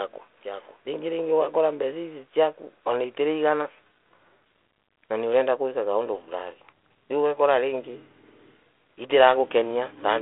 ciakwa, ringi, ugakora mbeca ici ciaku ana itirayigana na niurenda gwika kaonalo flani riu ugekora ringi itiragukenia tando